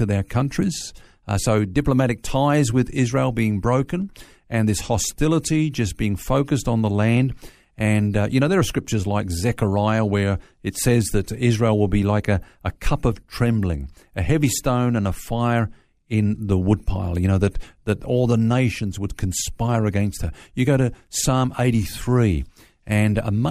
to their countries. Uh, so diplomatic ties with Israel being broken, and this hostility just being focused on the land. And uh, you know there are scriptures like Zechariah where it says that Israel will be like a, a cup of trembling, a heavy stone and a fire in the woodpile, you know, that, that all the nations would conspire against her. You go to Psalm 83, and